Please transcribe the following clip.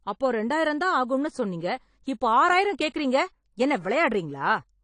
அப்போ ரெண்டாயிரம் தான் ஆகும்னு சொன்னீங்க. இப்போ ஆறாயிரம் கேட்குறீங்க!? என்ன விளையாடுறீங்களா?